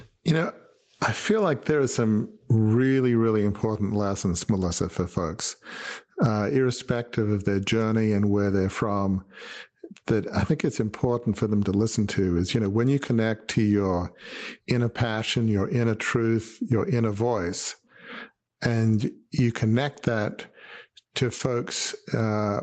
You know, I feel like there are some really, really important lessons, Melissa, for folks, uh, irrespective of their journey and where they're from, that I think it's important for them to listen to is, you know, when you connect to your inner passion, your inner truth, your inner voice, and you connect that to folks, uh,